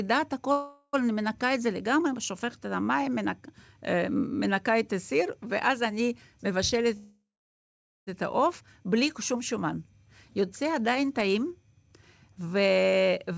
את הכל, אני מנקה את זה לגמרי, שופכת את המים, מנק, אה, מנקה את הסיר, ואז אני מבשלת את העוף בלי שום שומן. יוצא עדיין טעים, ו...